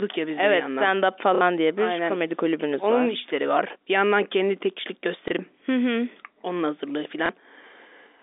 ya biz Evet bir yandan. stand up falan diye bir Aynen. komedi kulübünüz var. Onun işleri var. Bir yandan kendi tek kişilik gösterim. Onun hazırlığı filan.